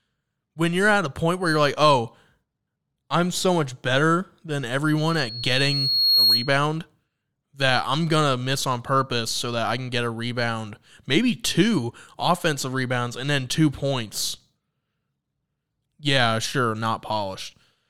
when you're at a point where you're like, "Oh, I'm so much better than everyone at getting a rebound that I'm going to miss on purpose so that I can get a rebound maybe two offensive rebounds and then two points. Yeah, sure, not polished.